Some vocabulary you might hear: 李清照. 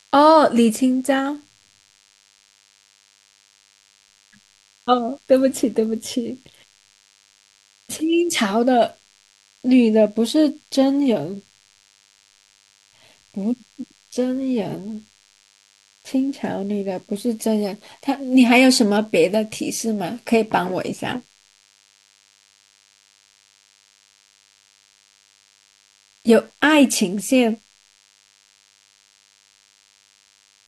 哦，李清照，哦，对不起，对不起，清朝的女的不是真人，不，是真人清朝女的不是真人，她你还有什么别的提示吗？可以帮我一下？有爱情线、